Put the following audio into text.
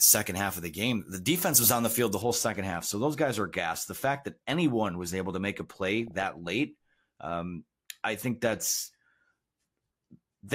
second half of the game. The defense was on the field the whole second half. So those guys are gassed. The fact that anyone was able to make a play that late, um, I think that's